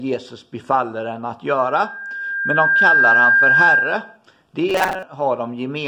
Jesus befaller en att göra. Men de kallar han för Herre. Det är, har de